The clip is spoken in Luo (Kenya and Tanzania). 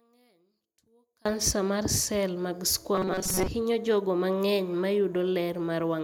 mang'eny, tuo kansa mar sel mag squamous hinyo jogo mang'eny mayudo ler mar wang'